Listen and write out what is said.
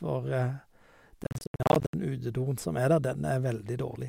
For den som vi har, den utedoen som er der, den er veldig dårlig.